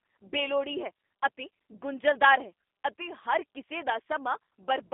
ਬੇਲੋੜੀ ਹੈ ਅਤੇ ਗੁੰਝਲਦਾਰ ਹੈ ਅਤੇ ਹਰ ਕਿਸੇ ਦਾ ਸਮਾਂ ਬਰਬਾਦ